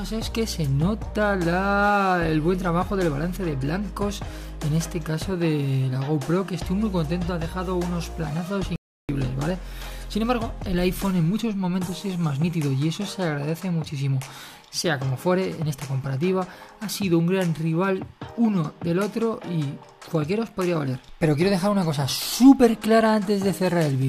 es que se nota el buen trabajo del balance de blancos, en este caso de la GoPro, que estoy muy contento, ha dejado unos planazos increíbles, ¿vale? Sin embargo, el iPhone en muchos momentos es más nítido y eso se agradece muchísimo. Sea como fuere, en esta comparativa ha sido un gran rival uno del otro y cualquiera os podría valer. Pero quiero dejar una cosa súper clara antes de cerrar el